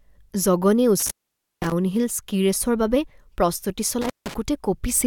জগনে উচ্চ downhill ski ৰেচৰ বাবে প্ৰস্তুতি চলাই থাকোঁতে কঁপিছিল